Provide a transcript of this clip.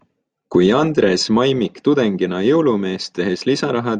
Kui Andres Maimik tudengina jõulumeest tehes lisaraha